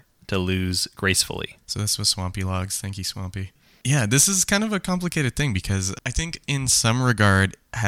to lose gracefully? So this was Swampy Logs. Thank you, Swampy. Yeah, this is kind of a complicated thing because I think in some regard,